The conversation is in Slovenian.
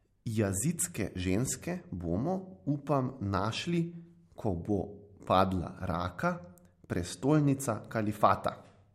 Jazidske ženske bomo, upam, našli, ko bo padla Raka, prestolnica kalifata.